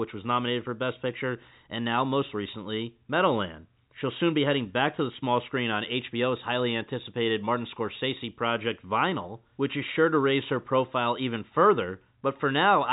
which was nominated for Best Picture, and now, most recently, Meadowland. She'll soon be heading back to the small screen on HBO's highly anticipated Martin Scorsese project Vinyl, which is sure to raise her profile even further but for now,